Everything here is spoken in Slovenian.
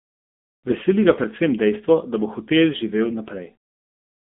Veseli ga predvsem dejstvo, da bo hotel živel naprej.